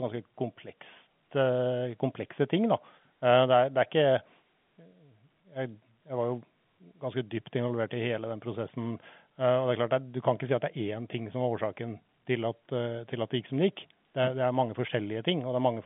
og ganske komplekst, uh, komplekse ting, da. Uh, det, er, det, er, ikke jeg, jeg var jo ganske dypt involvert i hele den prosessen. Eh, og det er klart, Du kan ikke si at det er én ting som var årsaken til at, eh, til at det gikk som det gikk. Det er, det er, mange forskjellige ting, og det er mange